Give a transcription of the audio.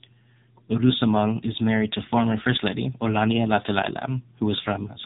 Urusemal is married to former First Lady Olania Latileilam, who is from